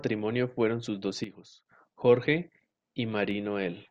matrimonio fueron sus dos hijos: Jorge y Marie Noelle.